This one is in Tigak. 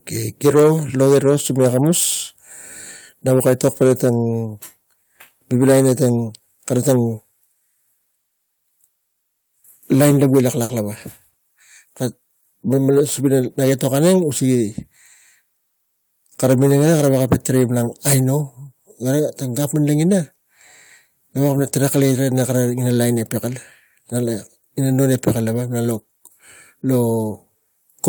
Okay giro e loge ro akamus nak vuk etok pana tang vivilai ina tang kara tang lain lavu e laklak lava kak malmalasup ina meg etok auneng gi kara minang gara kara tarai malang gara tan pal gan gara ina nak veko klia i ina kara lain e pikal ngalakek riga gavek lo o